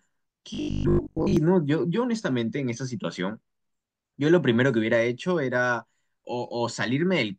qué loco. Oye, no, yo, yo honestamente en esa situación yo lo primero que hubiera hecho era o, o salirme del